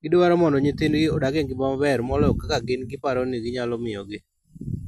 Gidwaro mondo nyithindgi odag e ngima maber moloyo kaka gin giparo ni ginyalo miyo gi.